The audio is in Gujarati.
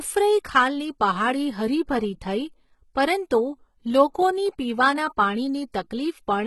ઉફરૈંખાલની પહાડી હરી ભરી થઈ, પરંતુ લોકોની પીવાના પાણીની તકલીફ પણ